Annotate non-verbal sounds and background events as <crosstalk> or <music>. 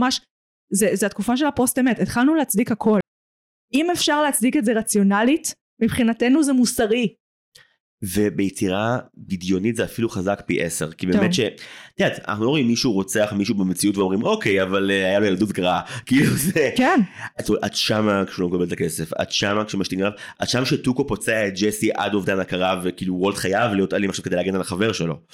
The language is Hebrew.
ממש זה, זה התקופה של הפוסט אמת, התחלנו להצדיק הכל. אם אפשר להצדיק את זה רציונלית, מבחינתנו זה מוסרי. וביצירה בדיונית זה אפילו חזק פי עשר, כי באמת ש... את יודעת, אנחנו לא רואים מישהו רוצח מישהו במציאות ואומרים אוקיי, אבל אה, היה לו ילדות גרעה, <laughs> כאילו זה... כן. את, את שמה כשהוא לא מקבל את הכסף, את שמה כשמשתינים עליו, את שמה שטוקו פוצע את ג'סי עד אובדן הכרה, וכאילו וולט חייב להיות אלים עכשיו כדי להגן על החבר שלו.